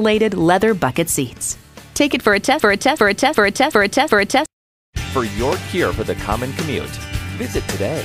ventilated leather bucket seats. Take it for a test For your cure for the common commute, visit today.